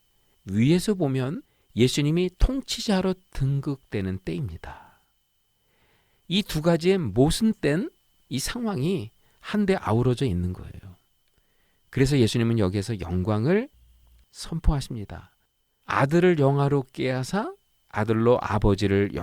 위에서 보면 예수님이 통치자로 등극되는 때입니다. 이 두 가지의 모순된 이 상황이 한데 아우러져 있는 거예요. 그래서 예수님은 여기에서 영광을 선포하십니다. 아들을 영화롭게 하사 아들로 아버지를